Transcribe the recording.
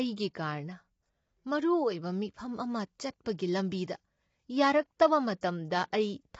ꯑꯩꯒꯤ ꯀꯥꯔꯅ ꯃꯔꯨꯑꯣꯏꯕ ꯃꯤꯐꯝ ꯑꯃ ꯆꯠꯄꯒꯤ ꯂꯝꯕꯤꯗ ꯌꯥꯔꯛꯇꯕ ꯃꯇꯝꯗ ꯑꯩ